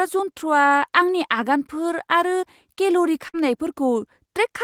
जन्थ्रआ आंनि आगानफोर आरो केल'रि खामनायफोरखौ ट्रेक